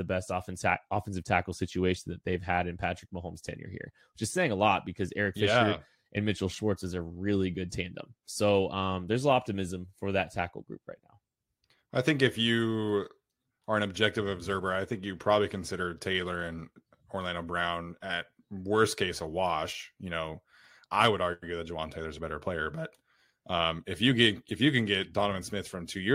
the best offense ta- offensive tackle situation that they've had in Patrick Mahomes' tenure here, which is saying a lot because Eric Fisher yeah. and Mitchell Schwartz is a really good tandem. So um, there's a lot of optimism for that tackle group right now. I think if you are an objective observer, I think you probably consider Taylor and Orlando Brown at worst case a wash. You know, I would argue that Jawaan Taylor's a better player, but um, if you get if you can get Donovan Smith from two years